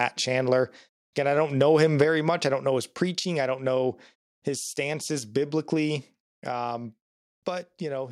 Matt Chandler. Again, I don't know him very much. I don't know his preaching. I don't know his stances biblically. Um, but you know,